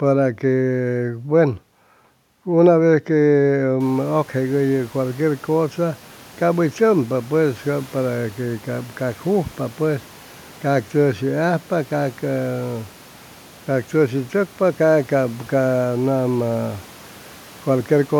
para que buenu una vez que ʉgjegʉyʉ cualquier cosa cap hʉy zʉmpa pues cap para que cap jujpa cap cac jujpa pues cac tzʉshi ajpa cac ca cac tzʉshi chʉcpa ca ca nama cualquier